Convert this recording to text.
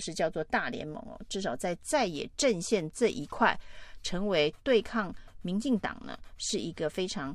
是叫做大联盟哦，至少在在野阵线这一块，成为对抗民进党呢，是一个非常